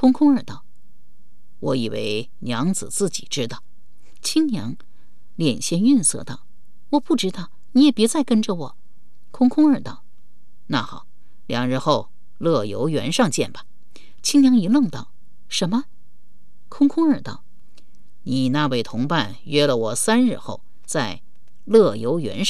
空空儿道：“我以为娘子自己知道。”青娘脸先愠色道：“我不知道，你也别再跟着我。”空空儿道：“那好，两日后乐游园上见吧。”青娘一愣道：“什么？”空空儿道：“你那位同伴约了我三日后在。”乐游园